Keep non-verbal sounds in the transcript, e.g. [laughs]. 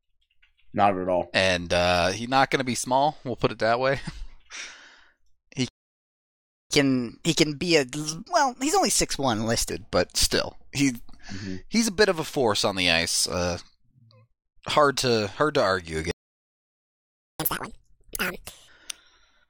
Not at all. And uh, he's not going to be small. We'll put it that way. [laughs] he can he can be a well. He's only six one listed, but still he mm-hmm. he's a bit of a force on the ice. Uh, hard to hard to argue against that one. Um,